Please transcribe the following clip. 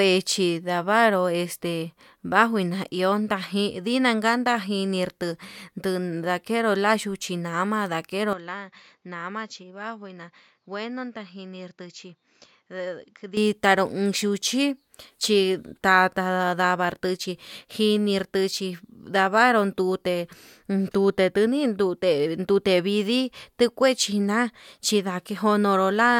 kuechi ndavaru este bajo naiunda, iin ndita janda endii ndu ndulakeru ndan chuchi nama ndakenru, la nama chindakuinrá ngueno tajirni tuchí nde ditanru iin xhuchi chi tata ndavar xuchi, njirni nduchi ndavaru duu ute ndute tenin nduu ndute ndute vidii tekue china'a xhindake ndono nrai,